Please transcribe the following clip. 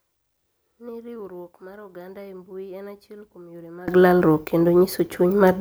Ni riwruok mar oganda e mbui en achiel kuom yore mag lalruok kendo nyiso chuny mar